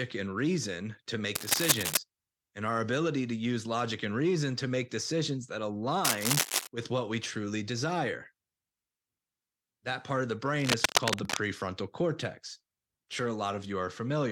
and reason to make decisions and our ability to use logic and reason to make decisions that align with what we truly desire. That part of the brain is called the prefrontal cortex. I'm sure, a lot of you are familiar.